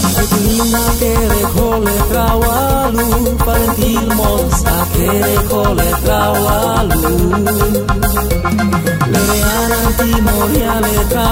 rosa que dejó letra la luz. Lereana timoria letra